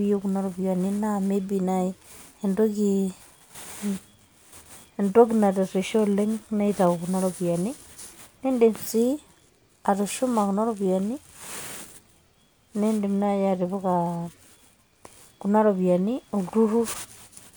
piyieu kuna ropiyaiani na may be nai entoki natirrisha oleng' naitau kuna ropiyaiani. Nidim si atushuma kuna ropiyaiani, nidim nai atipika kuna ropiyaiani olturrur,